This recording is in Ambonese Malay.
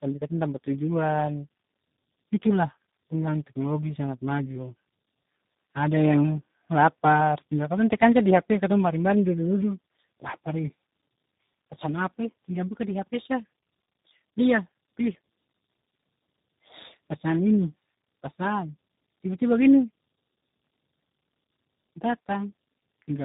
sampe katong tampa tujuan, itulah dengan teknologi sangat maju. Ada yang lapar, tinggal katong tekan sa di hp. Katong baring-baring dudu-dudu, lapar e, pesan apa e, tinggal buka di hp sa. Lia wih pesan ini, pesan. Tiba-tiba bagini datang, tinggal